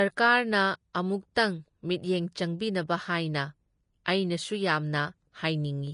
ꯁꯔꯀꯥꯔꯅ ꯑꯃꯨꯛꯇꯪ ꯃꯤꯠꯌꯦꯡ ꯆꯪꯕꯤꯅꯕ ꯍꯥꯏꯅ ꯑꯩꯅꯁꯨ ꯌꯥꯝꯅ ꯍꯥꯏꯅꯤꯡꯢ꯫